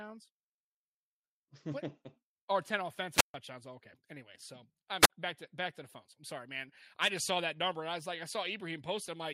What? or 10 offensive touchdowns. Okay. Anyway, so I'm back to back to the phones. I'm sorry, man. I just saw that number and I was like, I saw Ibrahim post. I'm like,